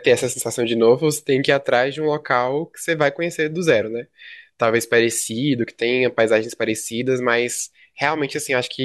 ter essa sensação de novo, você tem que ir atrás de um local que você vai conhecer do zero, né? Talvez parecido, que tenha paisagens parecidas, mas realmente, assim, eu acho